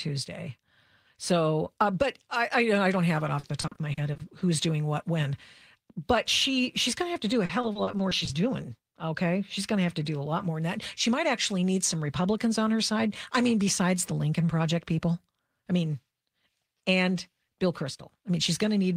Tuesday. So, uh, but I, I, I don't have it off the top of my head of who's doing what when. But she she's going to have to do a hell of a lot more. She's doing okay. She's going to have to do a lot more than that. She might actually need some Republicans on her side. I mean, besides the Lincoln Project people. I mean, and Bill Kristol. I mean, she's going to need